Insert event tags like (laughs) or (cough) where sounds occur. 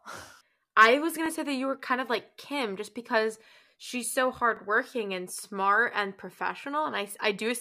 (laughs) I was gonna say that you were kind of like Kim, just because she's so hardworking and smart and professional, and I I do